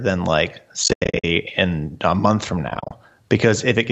than like say in a month from now because if it